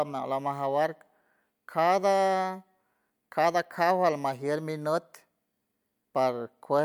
lamajawar cada cada caw almajier mi nüt par kuej